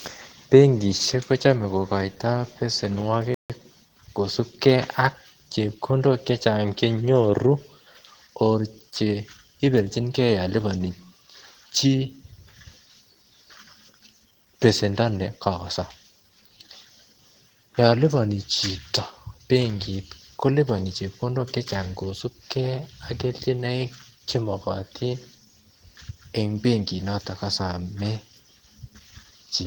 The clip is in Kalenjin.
Bengisiek kochome kogoito besenuwokik kosubgei ak chepkondok chechang chenyoru kocheibeljingei yon liponi chi ewbesendo nikokosom yo liponi chito bengit kolipo chepkondok chechang kosubgei ak keljinoik chemokotin en benginoto kosomen